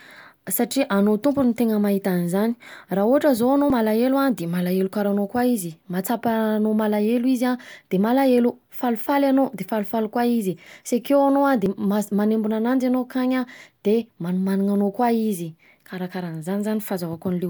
satria anao tompony tegna mahita anzagny, raha ohatra zao anao malahelo an, de malahelo karaha anao koa izy, mahatsapa anao malahelo izy an, de malahelo, falifaly anao de falifaly koa izy sy akeo anao an, de man- manembona ananjy anao akany an, de manimanina anao koa izy, karakaranzany zany fazahoako anle